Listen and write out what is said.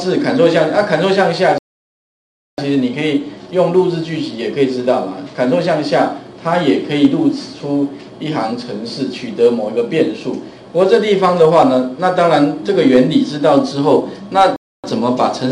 式 c t r l 向啊，r l 向下，其实你可以用录制句集也可以知道嘛。c t r l 向下，它也可以录出一行程式，取得某一个变数。不过这地方的话呢，那当然这个原理知道之后，那怎么把程